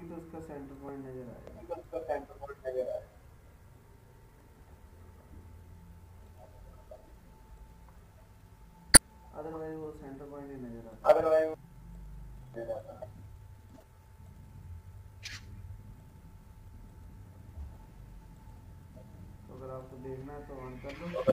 तो उसका centre point नजर आएगा उसका सेंटर पॉइंट नजर आएगा अदरवाइज वो सेंटर पॉइंट ही नजर आता है अदरवाइज नजर आता है तो